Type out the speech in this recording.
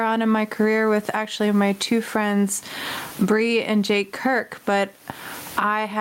on in my career with actually my two friends, Bree and Jake Kirk, but I